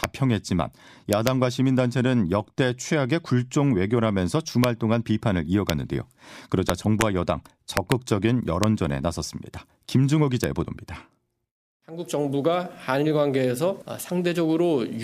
자평했지만 야당과 시민단체는 역대 최악의 굴종 외교라면서 주말 동안 비판을 이어갔는데요. 그러자 정부와 여당 적극적인 여론전에 나섰습니다. 김중호 기자의 보도입니다. 한국 정부가 한일 관계에서 아, 상대적으로